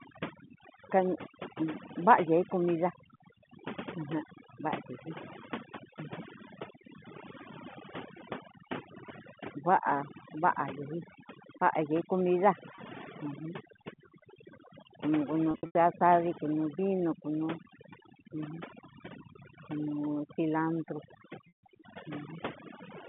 Va'ayei kumida ajan vaàyeig va'a va'ayeig va'ayei kumida kunu vinu ujun kunu silantru.